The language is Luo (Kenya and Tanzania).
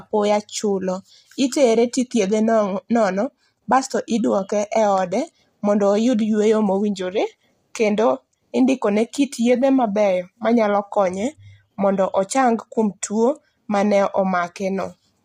apoya chulo, itere tithedhe nono basto iduoke eode mondo oyud yweyo mowinjore kendo indikone kit yedhe maber mondo ochang kod kit tuo mane omakeno